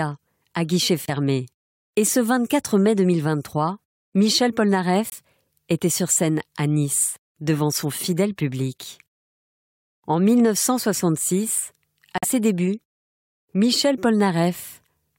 à guichet fermé. Et ce 24 mai 2023, Michel Polnareff était sur scène à Nice, devant son fidèle public. En 1966, à ses débuts, Michel Polnareff